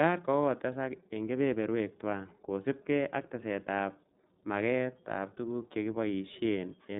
Mageet kokotesak en keberwek tuan, kosiibge ak tesetab maaget ab tuguk che kiboishien